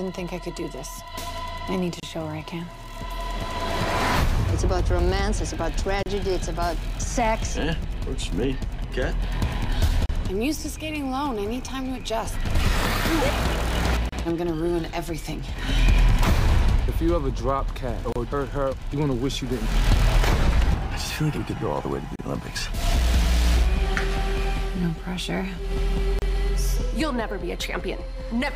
didn't think I could do this. I need to show her I can. It's about romance, it's about tragedy, it's about sex. Yeah, works for me. Kat? I'm used to skating alone. I need time to adjust. I'm gonna ruin everything. If you ever drop Kat or hurt her, you're gonna wish you didn't. I just feel like we could go all the way to the Olympics. No pressure. You'll never be a champion. Never.